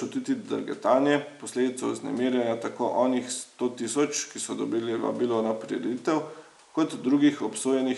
čutiti drgetanje, posledico vznemirjenja tako onih sto tisoč, ki so dobili vabilo na prireditev, kot drugih, obsojenih